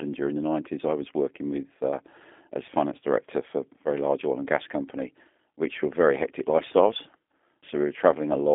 during the 90s. I was working with uh, as finance director for a very large oil and gas company, which were very hectic lifestyles. So we were traveling a lot